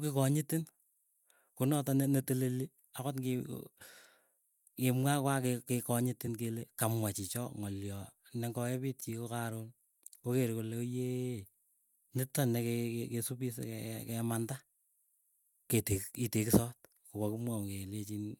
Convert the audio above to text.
kikonyitin. Konoto ne neteleli akot ngi i imwa kokake kekanyitin kele kamwa, chichoo ng'alio nengoepit chii kokaron, kokere kole oyee nito nikesupii seke kemanda. Ketek itekisot kokakimwaun kelechin